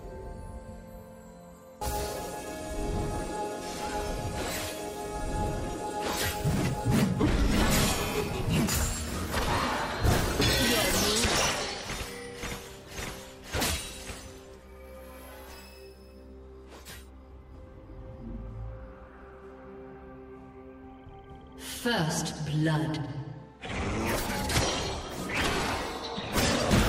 First blood.